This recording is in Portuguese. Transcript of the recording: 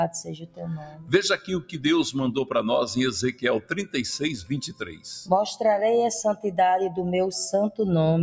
seja o teu nome. Veja aqui o que Deus mandou para nós em Ezequiel 36, 23. Mostrarei a santidade do meu santo nome,